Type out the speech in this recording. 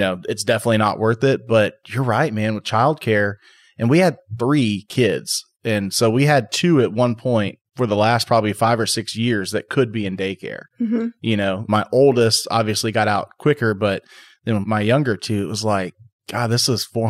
know, it's definitely not worth it. But you're right, man, with childcare, and we had three kids and so we had two at one point for the last probably five or six years that could be in daycare. Mm-hmm. You know, my oldest obviously got out quicker, but then my younger two, it was like, God, this is four